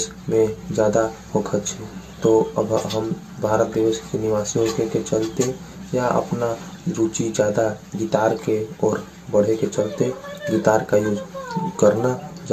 भी गितार के ज़्यादा